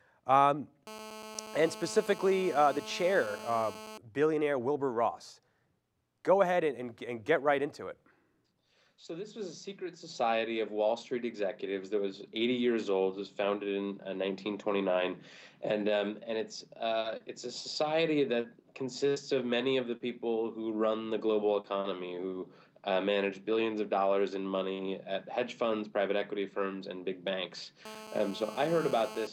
Um, and specifically, uh, the chair, uh, billionaire Wilbur Ross. Go ahead and, and, and get right into it. So this was a secret society of Wall Street executives that was 80 years old. It was founded in uh, 1929, and um, and it's uh, it's a society that consists of many of the people who run the global economy, who uh, manage billions of dollars in money at hedge funds, private equity firms, and big banks. Um, so I heard about this,